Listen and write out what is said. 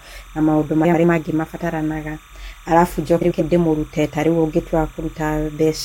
na maũndũ marĩa mangĩ mabataranaga arabu njoke rĩu ndĩmũrute, ta rĩu ũngĩtua kũruta mbeca